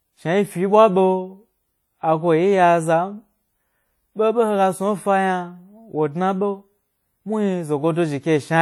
shna yi fi ɓwa ɓe agoyi ye aza m ɓeɓe hegasnu fa yna wo dna ɓe, mu hni zogo ke shna